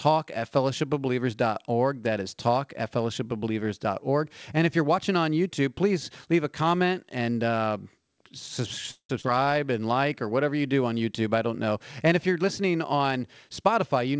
talk at fellowshipofbelievers.org. That is talk at fellowshipofbelievers.org. And if you're watching on YouTube, please leave a comment and. Uh, subscribe and like or whatever you do on YouTube. I don't know. And if you're listening on Spotify, you